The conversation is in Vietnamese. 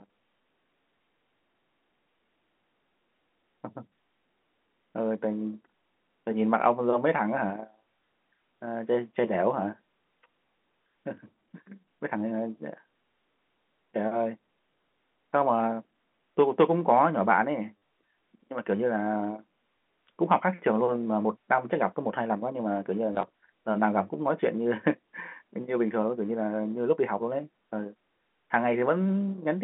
ừ tự, tự nhìn mặt ông giống mấy thằng á hả à, chơi chơi đẻo hả mấy thằng ờ, trời ơi không mà tôi tôi cũng có nhỏ bạn ấy nhưng mà kiểu như là cũng học khác trường luôn mà một năm chắc gặp có một hai lần quá nhưng mà kiểu như là gặp là nào gặp cũng nói chuyện như như bình thường luôn kiểu như là như lúc đi học luôn đấy ừ hàng ngày thì vẫn nhắn